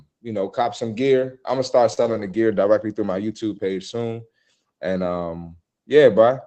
you know, cop some gear. I'm gonna start selling the gear directly through my YouTube page soon. And um, yeah, bro,